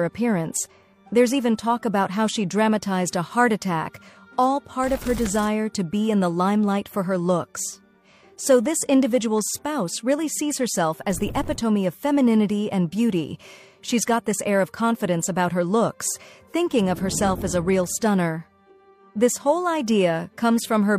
appearance. There's even talk about how she dramatized a heart attack, all part of her desire to be in the limelight for her looks. So this individual's spouse really sees herself as the epitome of femininity and beauty, She's got this air of confidence about her looks, thinking of herself as a real stunner. This whole idea comes from her